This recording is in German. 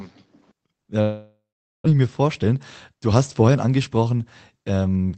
Ja, ich mir vorstellen. Du hast vorhin angesprochen, ähm,